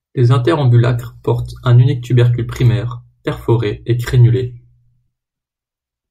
Les interambulacres portent un unique tubercule primaire, perforé et crénulé.